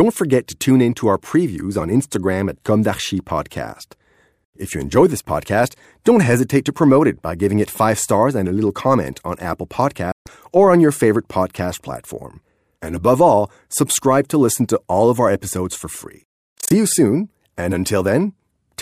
Don't forget to tune in to our previews on Instagram at Comme d'Archie Podcast. If you enjoy this podcast, don't hesitate to promote it by giving it five stars and a little comment on Apple Podcast or on your favorite podcast platform. And above all, subscribe to listen to all of our episodes for free. See you soon, and until then,